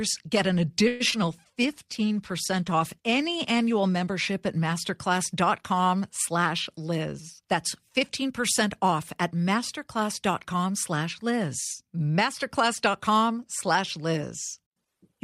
get an additional 15% off any annual membership at masterclass.com slash Liz. That's 15% off at masterclass.com slash Liz. Masterclass.com slash Liz. You